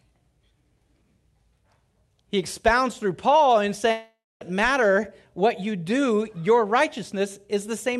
he expounds through Paul in saying matter what you do, your righteousness is the same